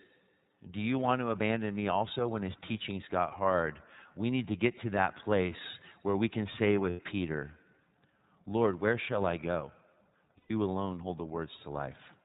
Do you want to abandon me also? when his teachings got hard, we need to get to that place where we can say with Peter, Lord, where shall I go? You alone hold the words to life.